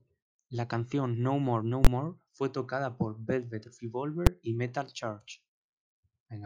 La canción "No More No More" fue tocada por Velvet Revolver y Metal Church.